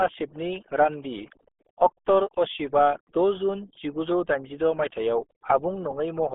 आसिफनि रान्दि अख्तर आसिफआ 6 जुन 1986 मायथायाव आबुं नङै